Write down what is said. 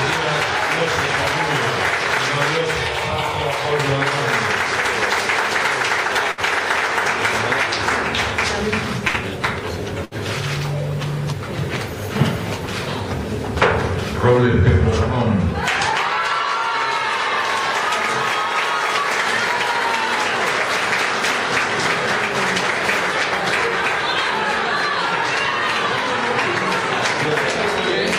Este